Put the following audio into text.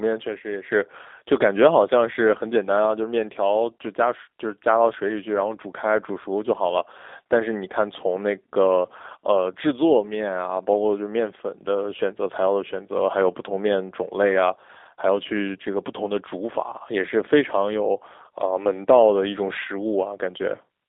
面确实也是，就感觉好像是很简单啊，就是面条就加水，就是加到水里去，然后煮开煮熟就好了。但是你看，从那个呃制作面啊，包括就面粉的选择、材料的选择，还有不同面种类啊，还要去这个不同的煮法，也是非常有啊、呃门道的一种食物啊，感觉。